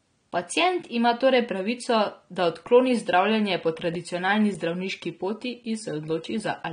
Pacient ima torej pravico, da odkloni zdravljenje po tradicionalni zdravniški poti in se odloči za